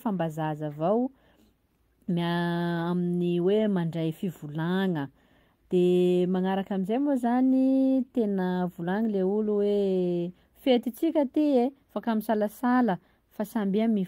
fa mba zaza avao mia- amin'ny hoe mandray fivolagna, de magnaraka amizay moa zany tena volagny le olo hoe fetitsika ty e fa ka misalasala fa sambia